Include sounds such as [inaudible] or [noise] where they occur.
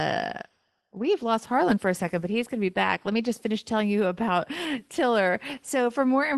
We've lost Harlan for a second, but he's going to be back. Let me just finish telling you about [laughs] Tiller. So, for more